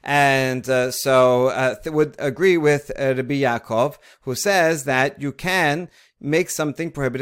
and uh, so uh, th- would agree with uh, Rabbi Yaakov, who says that you can make something prohibited